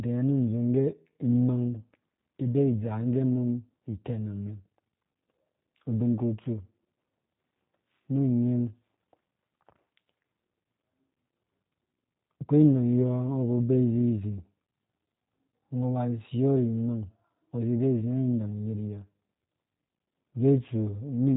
idɛɛ nu ind zing nyye imang ideenge umum itenamɛn ubinkutsu nu nying akoi inangɔɔ ungo uku ubee zizi ungo uba ushirɔ ri imang ungo usi dee uziɔ inang yieye ngge isu nu